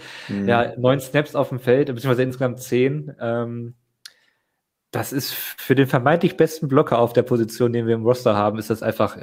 Mhm. Ja, neun Snaps auf dem Feld, beziehungsweise insgesamt zehn. Ähm, das ist für den vermeintlich besten Blocker auf der Position, den wir im Roster haben, ist das einfach